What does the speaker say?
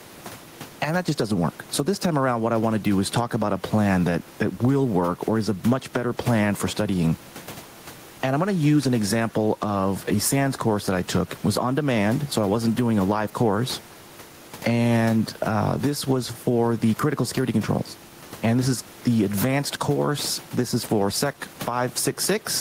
And that just doesn't work. So this time around, what I want to do is talk about a plan that that will work or is a much better plan for studying. And I'm going to use an example of a SANS course that I took. It was on demand, so I wasn't doing a live course. And uh, this was for the critical security controls. And this is the advanced course. This is for SEC 566.